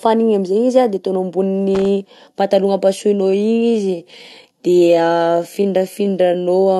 mafana igny aminjegny izy a de ataonao ambonin'ny patalogna pasohinao igny izy de afindrafindranao